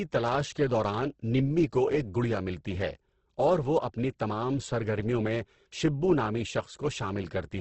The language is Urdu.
تلاش کے دوران، نمی کو ایک گڑیا ملتی ہے اور وہ اپنی تمام سرگرمیوں میں 'شبو' نامی شخص کو شامل کرتی